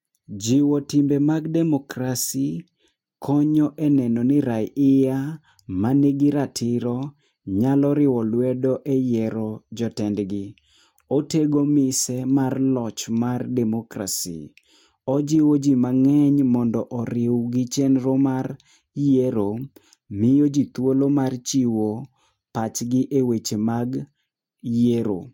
Jiwo timbe mag democracy konyo e neno ni raiya man gi ratiro nyalo riwo lwedo e yiero jotendgi. Otego mise mar loch mar democracy. Ojiwo ji mang'eny mondo oriw gi chenro mar yiero, miyoji thuolo mar chiwo pachgi eweche mag yiero.